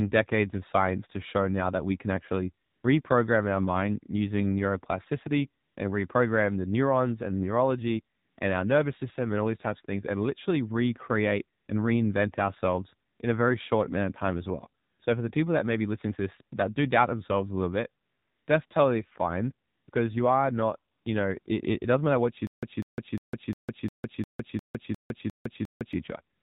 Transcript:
decades of science to show now that we can actually reprogram our mind using neuroplasticity and reprogram the neurons and the neurology and our nervous system and all these types of things and literally recreate and reinvent ourselves in a very short amount of time as well. So for the people that may be listening to this that do doubt themselves a little bit, that's totally fine because you are not, you know, it, it doesn't matter what you're future.